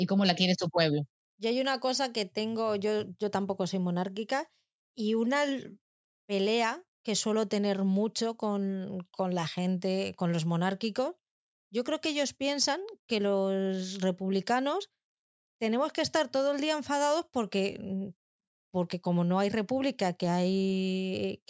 cómo la quiere su pueblo. Y hay una cosa que tengo, yo, yo tampoco soy monárquica, y una pelea que suelo tener mucho con, con la gente, con los monárquicos. Yo creo que ellos piensan que los republicanos tenemos que estar todo el día enfadados porque, mm, porque como no hay república, que hay,